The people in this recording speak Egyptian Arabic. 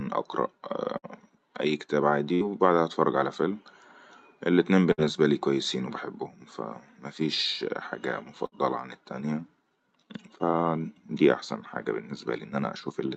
اقرأ اي كتاب عادي وبعدها اتفرج على فيلم الاتنين بالنسبة لي كويسين وبحبهم فمفيش حاجة مفضله عن التانية فدي احسن حاجة بالنسبة لي ان انا اشوف